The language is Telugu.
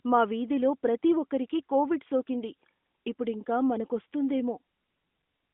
మా వీధిలో ప్రతి ఒక్కరికీ కోవిడ్ సోకింది, ఇప్పుడింక మనకొస్తుందేమో.